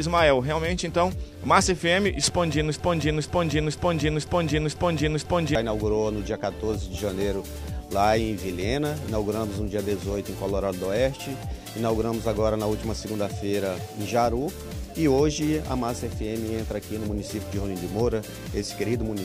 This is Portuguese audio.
Ismael, realmente, então, Massa FM expandindo no estado já inaugurou no dia 14 de janeiro lá em Vilhena, inauguramos no dia 18 em Colorado do Oeste, inauguramos agora na última segunda-feira em Jaru e hoje a Massa FM entra aqui no município de Rolim de Moura, esse querido